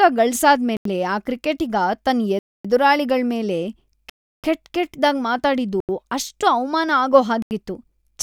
ಗಳ್ಸಾದ್ಮೇಲೆ ಆ ಕ್ರಿಕೆಟಿಗ ತನ್ ಎದುರಾಳಿಗಳ್ಮೇಲೆ ಕೆಟ್‌ಕೆಟ್ದಾಗ್ ಮಾತಾಡಿದ್ದು ಎಷ್ಟ್‌ ಅವ್ಮಾನ ಆಗೋ ಹಾಗಿತ್ತು,